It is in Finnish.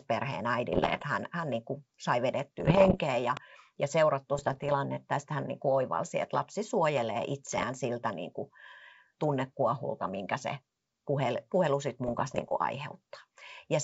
sijaisperheen äidille, että hän, hän niin kuin sai vedettyä henkeä ja, ja seurattu sitä tilannetta. Sitten hän niin kuin oivalsi, että lapsi suojelee itseään siltä niin kuin tunnekuohulta, minkä se puhel, puhelu sitten mun kanssa niin kuin aiheuttaa. Ja